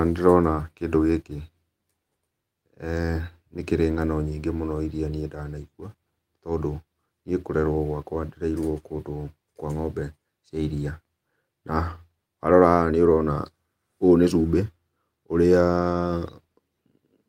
nĩndĩrona kĩndũ gĩkĩ eeh nĩ kĩrĩ ngano nyingĩ mũno ĩrĩa ndana igũa, nĩ tondũ niĩ kũrerwo gwakwa ndereirwo kũndũ kwa ng'ombe cia iria, na warora haha nĩũraona ũyũ nĩ cumbĩ ũrĩa